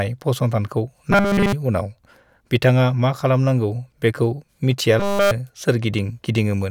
फसंथानखौ नागारनायनि उनाव बिथाङा मा खालामनांगौ बेखौ मिथियालाबानो सोरगिदिं गिदिङोमोन।